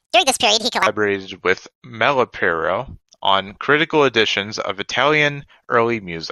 During this period he collaborated with Malipiero on critical editions of Italian early music.